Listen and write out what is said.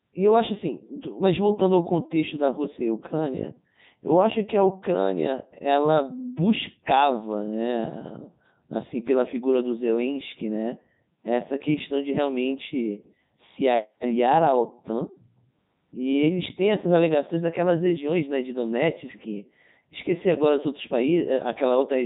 e eu acho assim, do- mas voltando ao contexto da Rússia e Ucrânia, eu acho que a Ucrânia, ela buscava, né, assim, pela figura do Zelensky, né, essa questão de realmente se aliar à OTAN e eles têm essas alegações daquelas regiões, né, de Donetsk, esqueci agora os outros países, eh, aquela outra